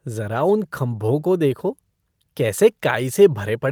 ज़रा उन खंभों को देखो। कैसे काई से भरे पड़े